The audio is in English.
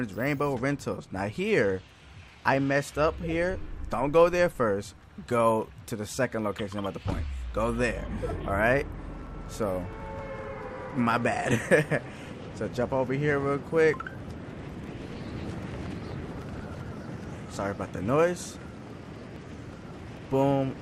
is Rainbow Rentals. Now here, I messed up here. Don't go there first. Go to the second location I'm at the point. Go there. Alright? So, my bad. so jump over here real quick. Sorry about the noise boom,